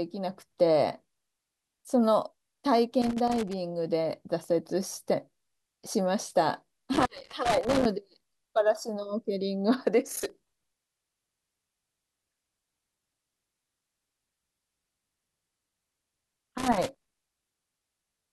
できなくて、その体験ダイビングで挫折して、しました。はい。なので、パラシュノーケリングはです。はい。